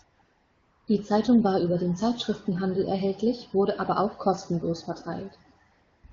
Die Zeitung war über den Zeitschriftenhandel erhältlich, wurde aber auch kostenlos verteilt.